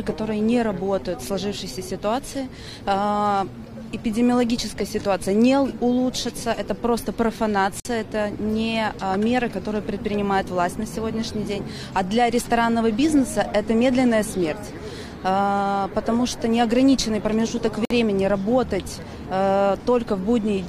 которые не работают в сложившейся ситуации. А, эпидемиологическая ситуация не улучшится, это просто профанация, это не а, меры, которые предпринимает власть на сегодняшний день. А для ресторанного бизнеса это медленная смерть а, потому что неограниченный промежуток времени работать только в будние